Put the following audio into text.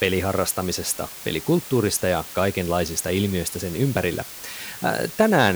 peliharrastamisesta, pelikulttuurista ja kaikenlaisista ilmiöistä sen ympärillä. Äh, tänään